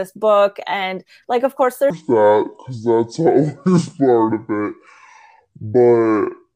this book? And like, of course, there's that because that's always part of it. But